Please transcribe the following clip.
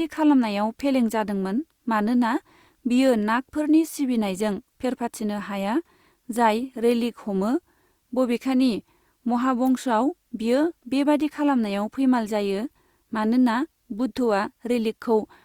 खालामनायाव फेलें जादोंमोन मानोना बियो नागफोरनि सिबिनायजों फेरफाथिनो हाया, जाय रेलिक हमो, बबेखानि महाबंशआव, बियो बेबादि खालामनायाव फैमाल जायो मानोना बुद्धआ रेलिकखौ